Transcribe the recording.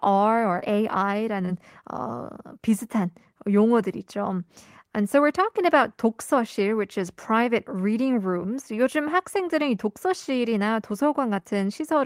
or AI라는 어, 비슷한 용어들이죠. And so we're talking about 독서실, which is private reading rooms. 요즘 학생들은 이 독서실이나 도서관 같은 시설을